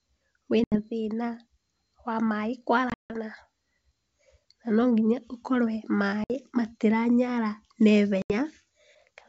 wĩna thĩna wa maĩ kwaragana na nonginya ũkorwe maĩ matĩnyara naihenya